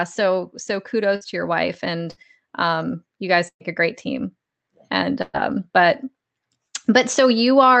so so kudos to your wife and um you guys make a great team. And um but but so you